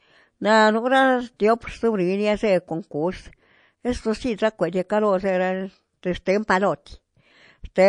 naꞌ norarlə kiopxsawrierirase konkors eso si drakwalo kalosere'e texten palot xten